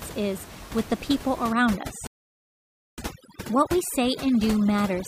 is with the people around us. What we say and do matters,